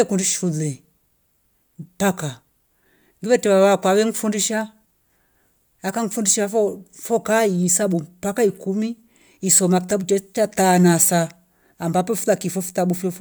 kundi shule mpaka vile tewawa kwale nkufundisha akamfundisha fo- foka isabu mpaka isoma kitabu cha chaste cha tanasa ambapo fila kifo fitabu fyofyo